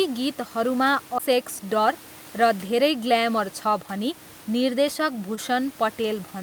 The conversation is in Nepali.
गीतहरूमा सेक्स डर र धेरै ग्लैमर छ भनी निर्देशक भूषण पटेल